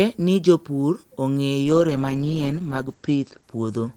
ni jopur ong'e yore manyien mag pidh puodho.